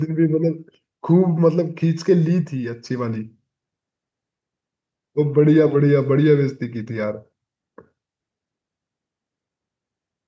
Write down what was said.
दिन भी मतलब खूब मतलब खींच के ली थी अच्छी वाली वो बढ़िया बढ़िया बढ़िया बेइज्जती की थी यार